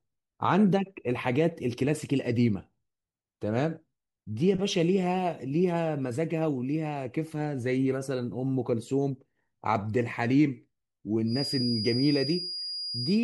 عندك الحاجات الكلاسيك القديمه تمام دي يا باشا ليها ليها مزاجها وليها كيفها زي مثلا ام كلثوم عبد الحليم والناس الجميله دي دي